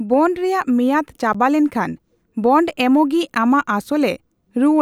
bond ᱨᱮᱭᱟᱜ ᱢᱮᱭᱟᱫᱽ ᱪᱟᱵᱟ ᱞᱮᱱᱠᱷᱟᱱ, ᱵᱚᱱᱰ ᱮᱢᱚᱜᱤᱡ ᱟᱢᱟᱜ ᱟᱥᱚᱞᱮ ᱨᱩᱣᱟᱹᱲ